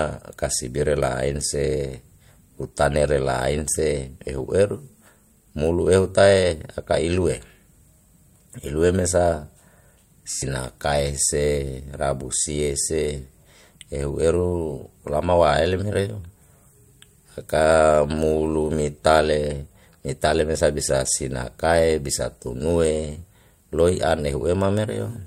kasibe la'a ense utane rela ense ehu eru mulu eu tae aka ilue, ilue mesa sina kae se rabu sie se ehu eru lama wa'aelemre e kam moulu mitale mitale mesa bisa sinakae bisa tunue loi ane he'u ema mure o